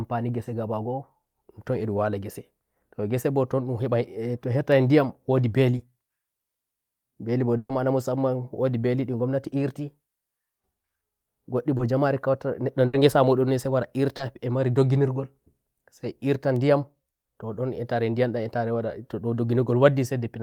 ampani ngese ngaba go'oto edun wala geseto gese bo nton ndun hebhai to hetai ndiyam wodi belimbeli mbo dama na musamman wodi ndi gomnati irtingodde bo jamare kawai wattangoddi nder ngesa munni sai wara irtaemari dogimirgolsai irta ndiyam to ndon entare ndiyam dan entare waddato doginirgol waddisai jippitoro